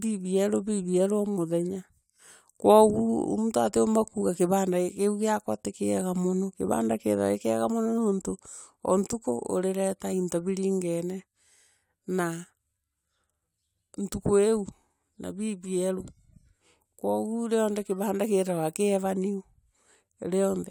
biibwieru muthenya. kwou muntu atiumba kuuga kibanda kio giakwa ti kiega mono kibanda kithaira gi kiega mono nontu. o ntuku urireta into biringeno na ntuku iiu. na bibienu. kwou rionthe kibanda kiithaira ki ever new rionthe.